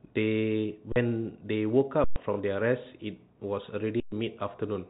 they when they woke up from their rest IT was already midafternoon